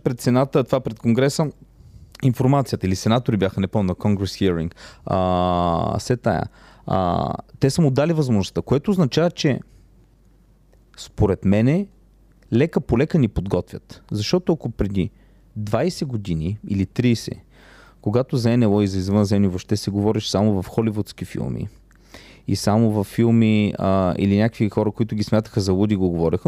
пред Сената, това пред Конгреса, информацията или сенатори бяха, не на Конгрес хиринг, се тая. А, те са му дали възможността, което означава, че според мене лека по лека ни подготвят. Защото ако преди 20 години или 30, когато за НЛО и за извънземни въобще се говориш само в холивудски филми, и само във филми а, или някакви хора, които ги смятаха за луди, го говореха,